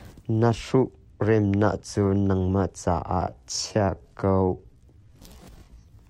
Na rut reunak cu nangmah caah i chiah ko.